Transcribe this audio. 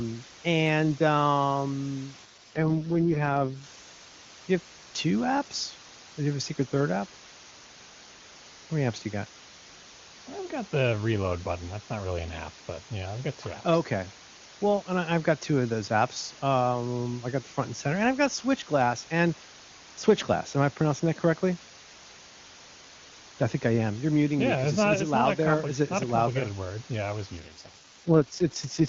and um, and when you have you have two apps, do you have a secret third app? How many apps do you got? I've got the reload button. That's not really an app, but yeah, I've got two apps. Okay. Well, and I've got two of those apps. Um, I got the front and center, and I've got Switch Glass and Switch Glass. Am I pronouncing that correctly? I think I am. You're muting yeah, me. Is, is, it loud there? Is it, is it loud Word. Yeah, I was muting. Sorry. Well, it's it's it's just